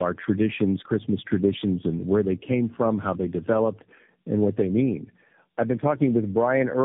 our traditions, Christmas traditions, and where they came from, how they developed, and what they mean. I've been talking with Brian